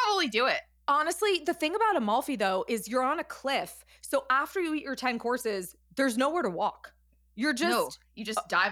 probably do it. Honestly, the thing about Amalfi though is you're on a cliff. So after you eat your 10 courses, there's nowhere to walk. You're just no, you just dive